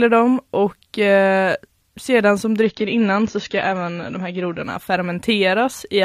dem och eh, sedan som drycken innan så ska även de här grodorna fermenteras i